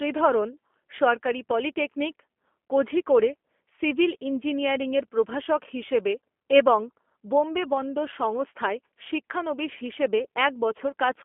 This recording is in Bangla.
শ্রীধরন সরকারি পলিটেকনিক, কোঝিকোড়ে সিভিল ইঞ্জিনিয়ারিংয়ের প্রভাষক হিসেবে এবং বোম্বে বন্দর সংস্থায় শিক্ষানবিশ হিসেবে এক বছর কাজ